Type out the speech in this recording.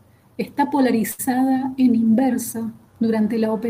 está polarizada en inversa durante la